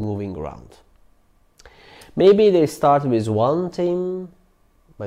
moving around. Maybe they start with one team when